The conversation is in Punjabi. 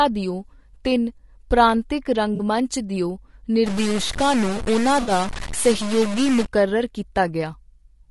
ਦਿਓ ਤਿੰਨ ਪ੍ਰਾਂਤਿਕ ਰੰਗਮੰਚ ਦਿਓ ਨਿਰਦਿਓਸ਼ਕਾਂ ਨੂੰ ਉਹਨਾਂ ਦਾ ਸਹਿਯੋਗੀ ਮੁਕਰਰ ਕੀਤਾ ਗਿਆ.